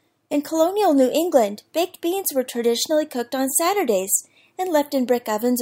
In colonial New England, baked beans were traditionally cooked on Saturdays and left in brick ovens